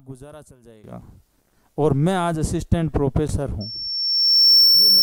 गुजारा चल जाएगा और मैं आज असिस्टेंट प्रोफेसर हूँ ये मैंने